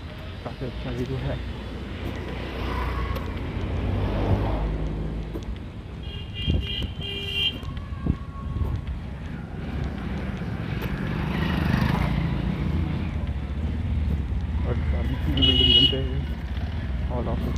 काफ़ी अच्छा है माहौल आप सबके